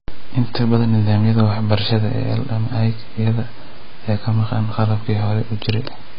Inta badan nidaamyada waxbarashada ee LMIC-yada ayaa ka maqan qalabkii hore u jiray.